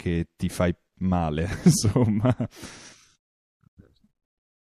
che ti fai male, insomma.